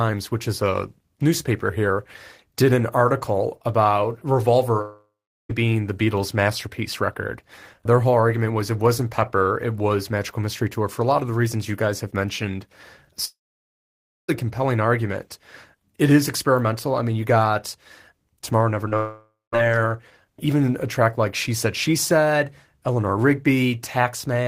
Times, which is a newspaper here did an article about Revolver being the Beatles' masterpiece record. Their whole argument was it wasn't Pepper, it was Magical Mystery Tour for a lot of the reasons you guys have mentioned so compelling argument. It is experimental. I mean, you got Tomorrow Never Knows there, even a track like She Said, She Said, Eleanor Rigby, Taxman.